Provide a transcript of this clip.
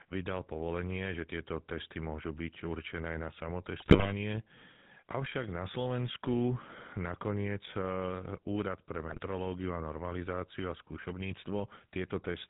vydal povolenie, že tieto testy môžu byť určené aj na samotestovanie. Avšak na Slovensku nakoniec e, Úrad pre metrológiu a normalizáciu a skúšobníctvo tieto testy